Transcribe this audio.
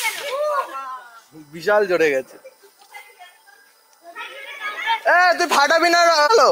বিশাল জড়ে গেছে এ তুই ফাটাবি না হলো